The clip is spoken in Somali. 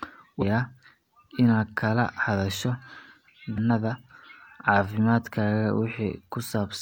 talineynaa inaad kala hadasho xanaanada caafimaadkaaga wixii ku saabsan